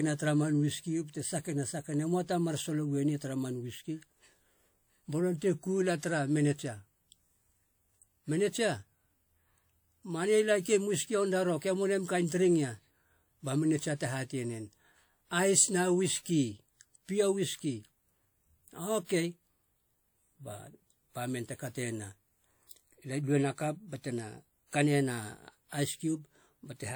tara man wiski, bate sakena, sakena moa tamar solo ueni tara man wiski. Ba nonei te ku la tara, menetsia, menetsia man ya i laikim wiski on da rok, em wanem kain tring ya. Ba menetsia te hatei nen, ais na wiski, piua wiski. Ok, ba baman te katena, luena kap batena kanena ais kub bate